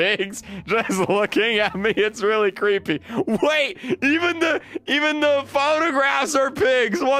pigs just looking at me. It's really creepy. Wait, even the even the photographs are pigs. What